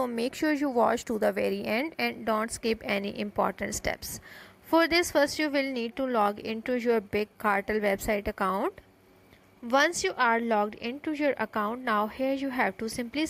make sure you watch to the very end and don't skip any important steps for this first you will need to log into your big cartel website account once you are logged into your account now here you have to simply